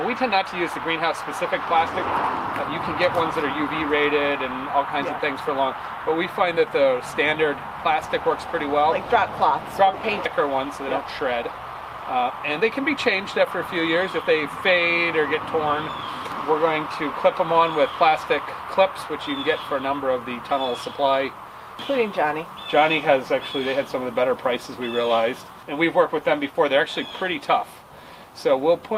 we tend not to use the greenhouse specific plastic. Uh, you can get ones that are UV rated and all kinds yeah. of things for long. But we find that the standard plastic works pretty well. Like drop cloths drop, painting. thicker ones so they yeah. don't shred. Uh, and they can be changed after a few years if they fade or get torn. We're going to clip them on with plastic clips, which you can get for a number of the tunnel supply Including Johnny. Johnny has actually, they had some of the better prices we realized. And we've worked with them before. They're actually pretty tough. So we'll put